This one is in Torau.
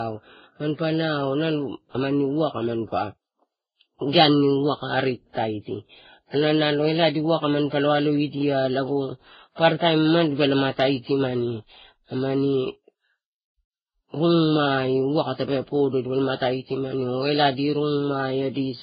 lao, manpa lao aman waka manpa idain waka ari tataiti ena nalo elaedi manpa aloidia lao purataim ma dipalama taitimani. Amani rumai waka tape podo, dipalama taitimani oh elae adi